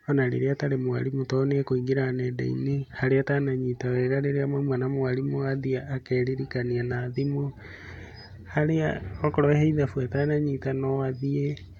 ona rĩrĩa atarĩ mwarimũ tondũ nekwingĩra ndenainĩ harĩa atenanyita wega rĩrĩa maũma na mwarimũ athiĩ akeririkania na thimũ, harĩa akorwo kwĩ ĩthabu atananyita no athiĩ